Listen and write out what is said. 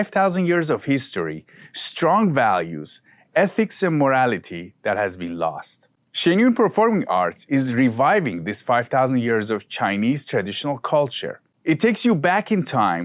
5,000 years of history, strong values, ethics and morality that has been lost. Shen Yun Performing Arts is reviving this 5,000 years of Chinese traditional culture. It takes you back in time